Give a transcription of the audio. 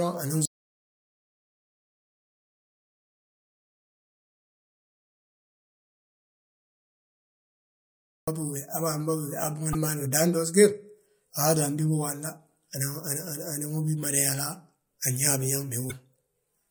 unan anɓabiwi be, habe anɓabiwi be han nú dan soosi gir, a waate anbi bi wi walla. Anan wi bi mada yala, anyaa biñaŋ biwom.